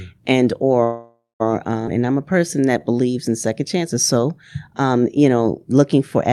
and or um, and i'm a person that believes in second chances so um, you know looking for